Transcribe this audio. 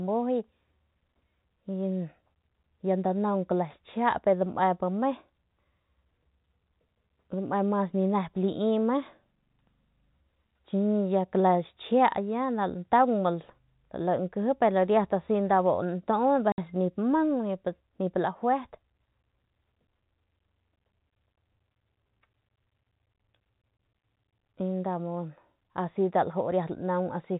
amujuyi y ya nda naun be xichijia pe dame bu me dame ni ne'mas li me chiñi ya cale xichia nda lantan lankeje pero riat asi nda lantuu aveces nip man nip lajuet y nda asi lju lnan